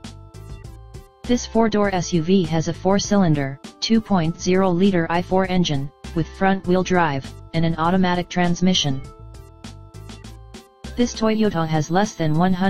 This four-door SUV has a four-cylinder, 2.0-liter i4 engine, with front-wheel drive, and an automatic transmission. This Toyota has less than